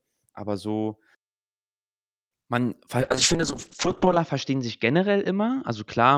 aber so, man, also ich finde so, Footballer verstehen sich generell immer. Also klar,